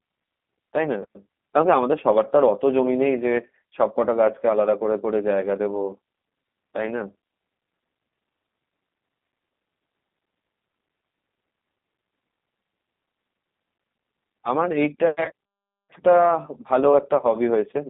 তাই না কারণ কি আমাদের সবার তো আর অত জমি নেই যে সব কটা গাছকে আলাদা করে করে জায়গা দেব তাই না আমার এইটা একটা ভালো একটা হবি হয়েছে